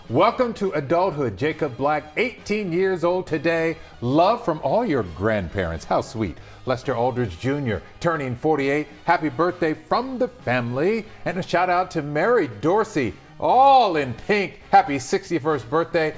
Welcome to adulthood, Jacob Black, 18 years old today. Love from all your grandparents. How sweet. Lester Aldridge Jr., turning 48. Happy birthday from the family. And a shout out to Mary Dorsey, all in pink. Happy 61st birthday.